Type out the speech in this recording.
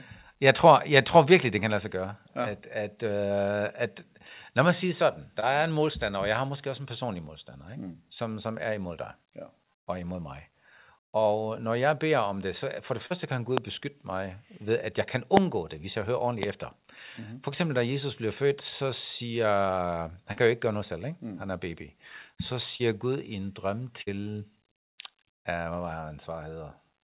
Jeg tror, jeg tror virkelig, det kan lade sig gøre. Ja. At, at, øh, at, lad mig sige sådan, der er en modstander, og jeg har måske også en personlig modstander, ikke? Mm. Som, som er imod dig ja. og imod mig. Og når jeg beder om det, så for det første kan Gud beskytte mig ved, at jeg kan undgå det, hvis jeg hører ordentligt efter. Mm-hmm. For eksempel, da Jesus bliver født, så siger, han kan jo ikke gøre noget selv, ikke? Mm. han er baby. Så siger Gud i en drøm til, uh, hvad var hans svar hedder?